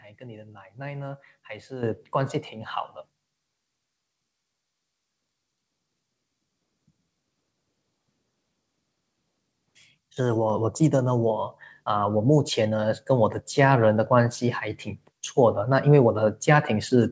还跟你的奶奶呢还是关系挺好的。是我我记得呢，我啊、我目前呢跟我的家人的关系还挺不错的。那因为我的家庭是